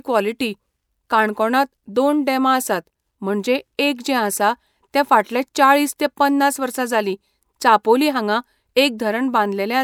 quality काणकोणांत दोन डेमां आसात म्हणजे एक जे आसा ते फाटले चाळीस तें पन्नास वर्सा जाली चापोली हांगा एक धरण बांदलेले